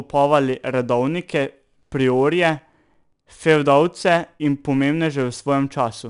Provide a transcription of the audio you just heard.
pokopavali redovnike, priorje, fevdalce in pomembneže v svojem času.